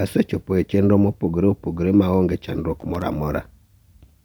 wasechopo chenro mopogore opogore maonge chandruok moro amora